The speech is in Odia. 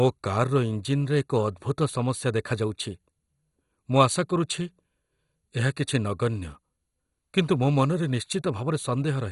କାର୍‌ର ଇଞ୍ଜିନ୍‌ରେ ଏହି ଅଦ୍ଭୁତ ସମସ୍ୟା ଦେଖାଯାଉଛି। ମୁଁ ଆଶା କରୁଛି ଏହା କିଛି ନଗଣ୍ୟ, କିନ୍ତୁ ମୋ ମନରେ ନିଶ୍ଚିତ ଭାବରେ ସନ୍ଦେହ